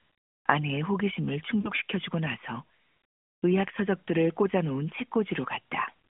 아내의 호기심을 충족시켜주고 나서 의학 서적들을 꽂아놓은 책꽂이로 갔다.